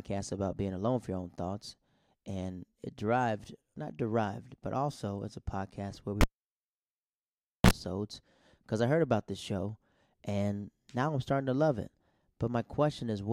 podcast about being alone for your own thoughts. And it derived, not derived, but also it's a podcast where we episodes because I heard about this show and now I'm starting to love it. But my question is, what